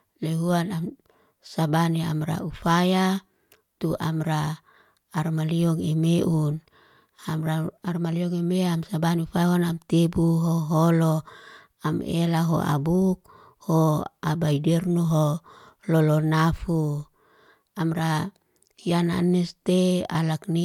lehuan am sabane amraufaya tu amra. Armaliong imeun ham rau armaliong imean sabani faunan amtebu hoholo. Am ela ho abuk'ho abaidernu ho lolonafu. Amra kiana an neste alak